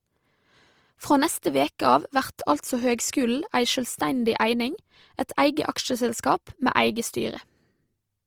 Frå neste veke av vert altså høgskulen ei sjølvstendig eining, eit eige aksjeselskap med eige styre.